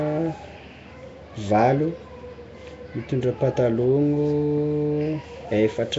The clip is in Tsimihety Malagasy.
valo, mitondra patalogno efatra,